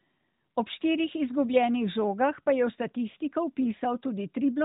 Ob štirih izgubljenih žogah pa je v statistiko vpisal tudi tri